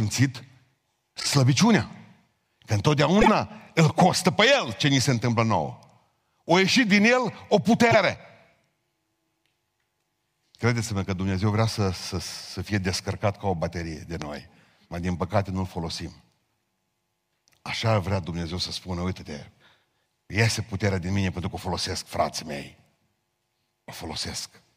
simțit slăbiciunea. Că întotdeauna îl costă pe el ce ni se întâmplă nouă. O ieșit din el o putere. Credeți-mă că Dumnezeu vrea să, să, să fie descărcat ca o baterie de noi. Mai din păcate nu-l folosim. Așa vrea Dumnezeu să spună, uite-te, iese puterea din mine pentru că o folosesc, frații mei. O folosesc.